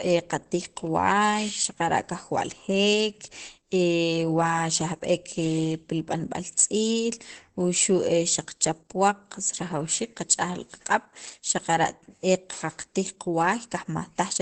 ee qatij qawaay xaqara' qajwa'ljek wa xajb'eek pi li b'anb'al tz'iil wuxu' e xaqachap puwaq rajawxiik qach'aj li qaq'ab' xaqara' el qatij qawaj, qajmajtaj che